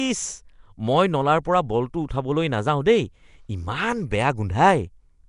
ইচ, মই নলাৰ পৰা বলটো উঠাবলৈ নাযাও দেই। ইমান বেয়া গোন্ধায়।